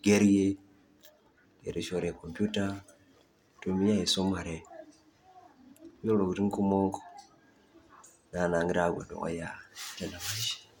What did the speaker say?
aigerie ,aigerishore computer ,nintumia aisumuare ,niyiolouintokitin kumok nena nagira apuo dukuya.